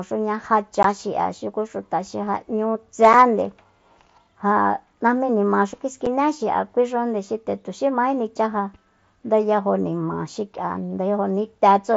já cha xi'a xuku xuta xi ja nñu tseénde ja najmi nima xu kiskine xi'a kui xu xi nde tuxi mají nichaja ndayajo nima xik'iande ndayajo nite tsure